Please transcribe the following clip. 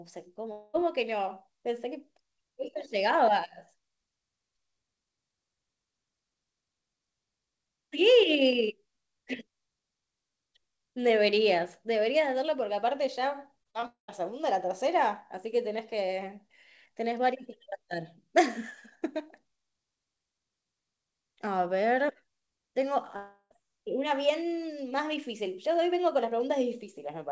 Frozen. ¿Cómo? ¿Cómo que no? Pensé que esto llegaba. Sí, deberías, deberías hacerlo porque aparte ya van segunda, la tercera, así que tenés que, tenés varios que tratar. A ver, tengo acá una bien más difícil. Yo hoy vengo con las preguntas difíciles, me